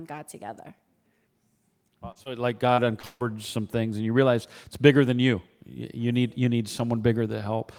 God together. Uh, so, like God uncovered some things, and you realize it's bigger than you. You need you need someone bigger to help.